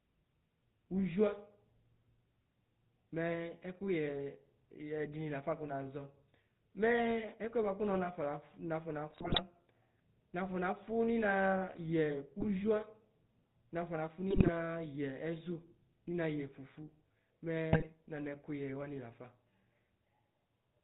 ɔzɩa mɛ ɛkʋyɛ ɛdmɩ lafa kɔ nazɔ mɛ ɛkɔ bʋakɔ nɔnakɔ nafa la nafɔ nʋnanyɛ ʋzʋa nafɔ nafɔ nʋnanyɛ ɛzʋnɩna yɛ fofo mɛ nanɛkʋyɛ wanɩ lafa.